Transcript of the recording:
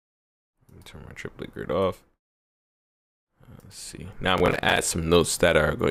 turn my triplet grid off. Let's see. Now I'm going to add some notes that are going